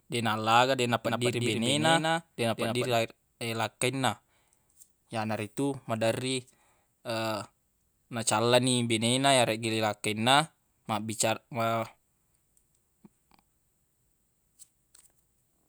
deq nallaga deq napeddiri bene na deq napediri lakkainna yanaritu madeeri nacalla ni bene na yareggi lakkainna mabbicar-